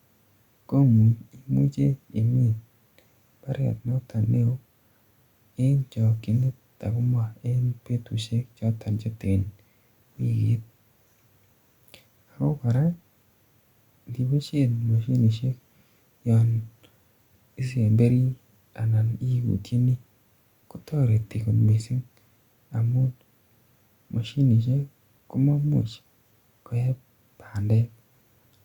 ko imuche imin mbaret notok neo eng' chakchinet ako ma en petushek choton che ten wikit. Ako kora ngipaishen mosinisiek yan isemberi anan iutchini , ko tareti kot missing' amun mosinisiek komamuch koyai pandek.